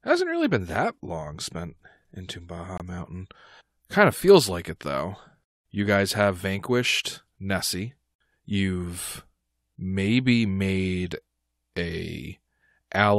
Hasn't really been that long spent into Baja Mountain. Kind of feels like it though. You guys have vanquished Nessie. You've maybe made a